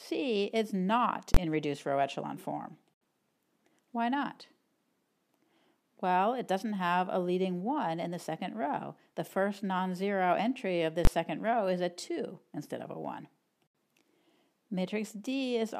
C is not in reduced row echelon form. Why not? Well, it doesn't have a leading 1 in the second row. The first non-zero entry of this second row is a 2 instead of a 1. Matrix D is